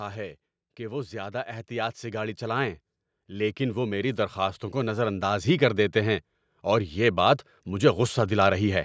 ہے کہ وہ زیادہ احتیاط سے گاڑی چلائیں، لیکن وہ میری درخواستوں کو نظر انداز ہی کر دیتے ہیں، اور یہ بات مجھے غصہ دلا رہی ہے۔